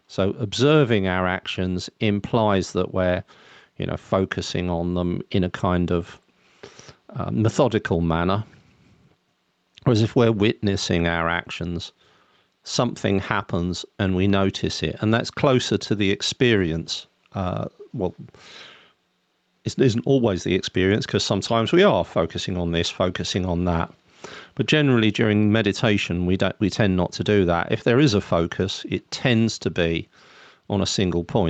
So observing our actions implies that we're, you know, focusing on them in a kind of uh, methodical manner, whereas if we're witnessing our actions, something happens and we notice it, and that's closer to the experience. Uh, well, it isn't always the experience because sometimes we are focusing on this, focusing on that. But generally, during meditation, we don't we tend not to do that. If there is a focus, it tends to be on a single point.